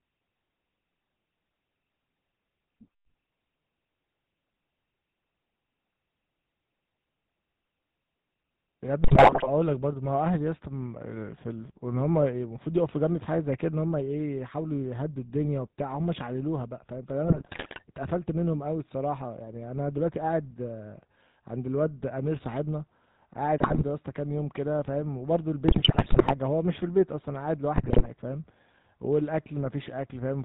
يا ابني ما هو اقول لك برضو ما هو اهلي يا اسطى م- في ال... وان هم المفروض يقفوا جنبي في حاجه زي كده ان هم ايه يحاولوا يهدوا الدنيا وبتاع هم شعللوها بقى فاهم فانا اتقفلت منهم قوي الصراحه يعني انا دلوقتي قاعد آه، عند الواد امير صاحبنا قاعد عنده يا اسطى كام يوم كده فاهم وبرضو البيت مش احسن حاجه هو مش في البيت اصلا أنا قاعد لوحدي هناك فاهم والاكل ما فيش اكل فاهم